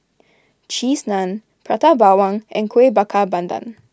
Cheese Naan Prata Bawang and Kuih Bakar Pandan